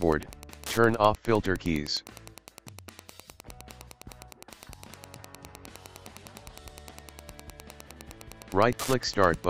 Keyboard, turn off filter keys. Right-click Start